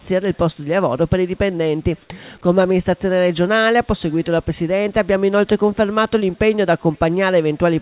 del posto di lavoro per i dipendenti. Come amministrazione regionale, ha proseguito la presidente, abbiamo inoltre confermato l'impegno ad accompagnare eventuali